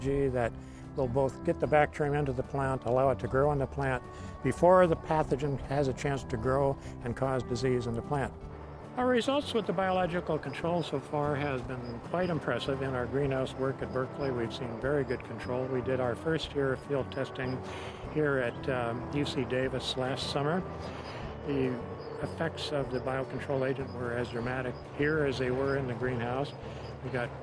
that will both get the bacterium into the plant, allow it to grow in the plant before the pathogen has a chance to grow and cause disease in the plant. Our results with the biological control so far has been quite impressive. In our greenhouse work at Berkeley, we've seen very good control. We did our first year of field testing here at um, UC Davis last summer. The effects of the biocontrol agent were as dramatic here as they were in the greenhouse. We got